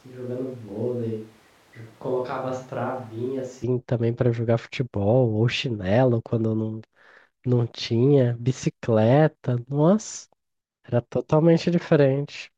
jogando vôlei, jo- colocava as travinhas assim também para jogar futebol, ou chinelo quando não, não tinha, bicicleta. Nossa, era totalmente diferente.